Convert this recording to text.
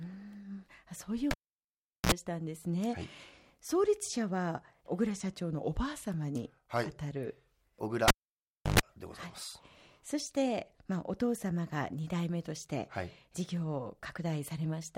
えー、うんそういうトしたんですね。はい、創立者は小倉社長のおばあ様に当たる、はい、小倉でございます。はいそして、まあ、お父様が二代目として事業を拡大されました、